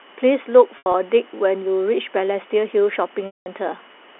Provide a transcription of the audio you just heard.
please look for Dirk when you reach Balestier Hill Shopping Centre